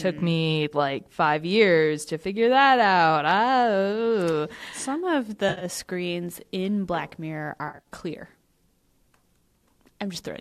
took me like five years to figure that out. Oh. Some of the screens in Black Mirror are clear. I'm just throwing